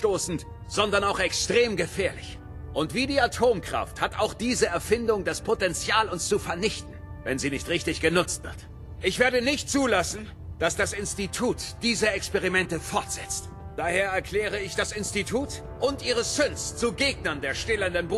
abstoßend, sondern auch extrem gefährlich. Und wie die Atomkraft hat auch diese Erfindung das Potenzial, uns zu vernichten, wenn sie nicht richtig genutzt wird. Ich werde nicht zulassen, dass das Institut diese Experimente fortsetzt. Daher erkläre ich das Institut und ihre Synths zu Gegnern der stillenden